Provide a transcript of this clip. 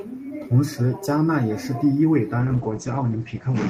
同时嘉纳也是第一位担任国际奥林匹克委